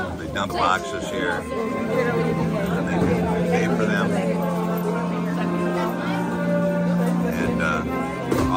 They dump the boxes here. And they pay for them. And uh,